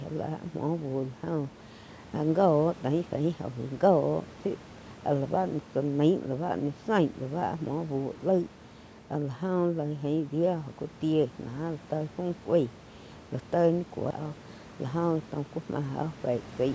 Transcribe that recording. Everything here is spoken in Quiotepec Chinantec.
já la muo buh la joh áh joh tain jain óh gi goh tsi áh la bá ni záing múo buh laig áh la joh laih jain dio óh ku tih náh lá toi fu káui lá toi ni cuó joh gi taum ku máh óh fei tsái